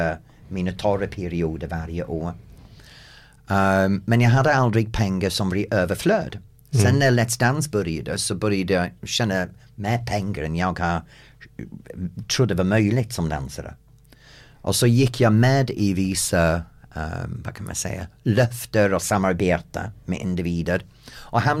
mina torra perioder varje år. Um, men jag hade aldrig pengar som var i överflöd. Mm. Sen när Let's Dance började så började jag tjäna mer pengar än jag har, trodde var möjligt som dansare. Och så gick jag med i vissa, um, vad kan man säga, löfter och samarbete med individer. Och hamnade